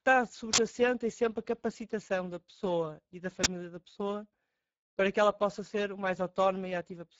está subjacente é sempre a capacitação da pessoa e da família da pessoa para que ela possa ser o mais autónoma e ativa